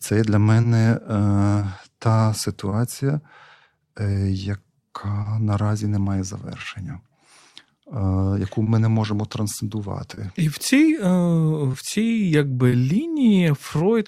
це є для мене е, та ситуація, е, яка наразі не має завершення. Е, яку ми не можемо трансцендувати. І в цій е, в цій якби лінії Фройд